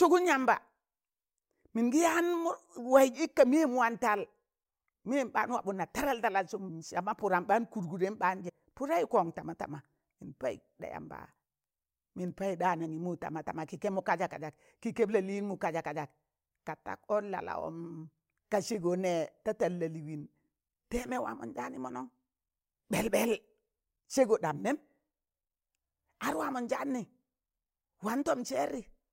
sụgụm yamba mịngị yaan waiz ik miyem tal, miyem ɓaan wanɓunna tadal tadal sụm sama pụrum baan kụdgụdẹm baan zẹ pụdaị kọn tamatama mịnị payụk ɗa yamba mịn payụk ɗa anangịmụ tama tama kị kẹmụ kazak kazak kị kẹb la lịịnmụ kazak kazak, ka tak ọn la lawọm ga sẹgọ nẹ ta tal lị lịwịn tẹẹmẹ wamọn jaanị mọnọn ɓẹl ɓẹl sẹgọ ɗam nẹm, ad wamọụjaanị wan tọm sẹẹrị,